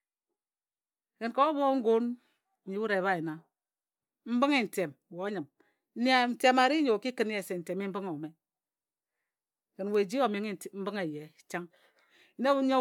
kǝn ka obho ngun nyi wut e bhae nna mbǝnghe ntem we onyǝm. Nne a ri ntem a ri nyo o ki kǝn ye se ntem i mbǝnghe ome. Kǝn we eji o mbǝnghe eye chang. Nne nyo